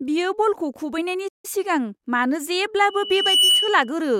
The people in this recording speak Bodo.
बियो बलखौ खुबैनायनि सिगां मानो जेब्लाबो बे बादि सोलागोरो?